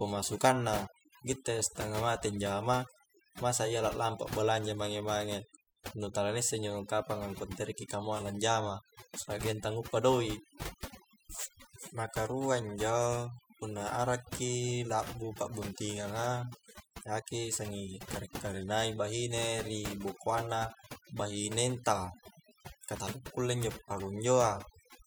pemasukang na gitte setengah mate anjama masa iya laklampa balanja mange-mange nu tala na isse injo kapang angkua ntere ki kamua lanjama sa'genta nguppa doik maka rua injo punna arak ki lakbu pabuntingang a aki sanging kare-karenai bahine ri bokoang na bahinenta, ka tala kulle injo pakunjoa